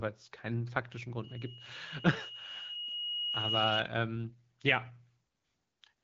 weil es keinen faktischen Grund mehr gibt. Aber ähm, ja,